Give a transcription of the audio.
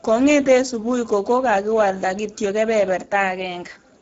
kongeten subui ko kakwalda kityok kebeberta agenge.